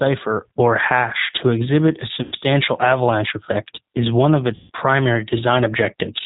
cipher or hash to exhibit a substantial avalanche effect is one of its primary design objectives.